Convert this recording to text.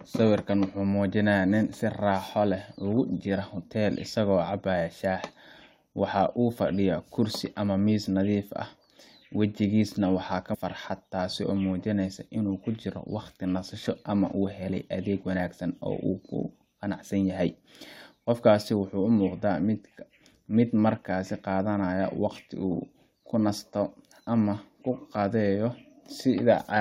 Sawirkan wuxuu muujinaya nin si raaxo leh ogu jiro huteel asago cabaya shah, waxa uu kufadhiyaha kursi ama miis nadiif ah, wajigiis na waxa farxad taaso muujineyso inu kujiro waqti nasasho ama uu hele adeeg wanaagsan oo u kuqanacsan yahay, qofkas wuxuu u muuqda mid markasi qaadanaya waqti uu kunasto ama uu kuqaadeyo sida